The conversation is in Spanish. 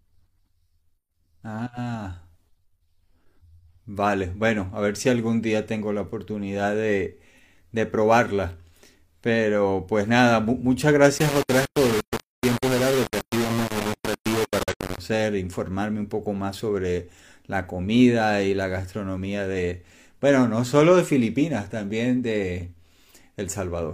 Ah, vale. Bueno, a ver si algún día tengo la oportunidad de, de probarla. Pero pues nada, mu- muchas gracias otra vez por, por tu tiempo, Gerardo, que ha sido muy ilustrativo para conocer, informarme un poco más sobre la comida y la gastronomía de, bueno, no solo de Filipinas, también de El Salvador.